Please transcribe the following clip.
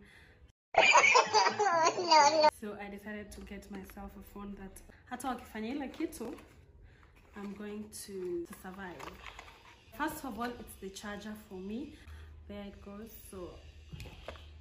no, no. So I decided to get myself a phone that hata wakifanya ila kitu I'm going to, to survive. First of all, it's the charger for me. There it goes. So